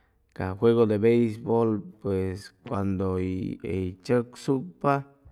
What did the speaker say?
ca juego de beisbol cuando hʉy chʉcsucpa